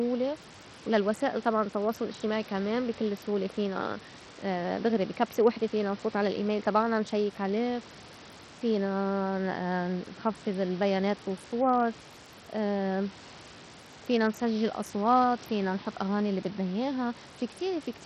سهولة وللوسائل طبعاً التواصل الاجتماعي كمان بي كل سهولة فينا دغري بكبسة وحدة فينا نفوت على ال email تبعنا نشيّك علي، فينا ن- نحفّظ البيانات والصّور، فينا نسجّل أصوات، فينا نحُط أغاني الّي بدنا ياها، في- كتير- في